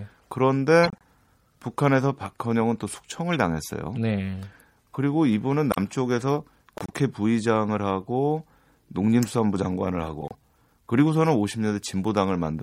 그런데 북한에서 박헌영은 또 숙청을 당했어요. 네. 그리고 이분은 남쪽에서 국회 부의장을 하고 농림수산부 장관을 하고 그리고서는 50년대 진보당을